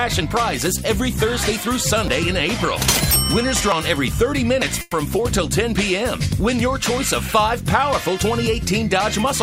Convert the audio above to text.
cash and prizes every Thursday through Sunday in April. Winners drawn every 30 minutes from 4 till 10 p.m. Win your choice of five powerful 2018 Dodge Muscle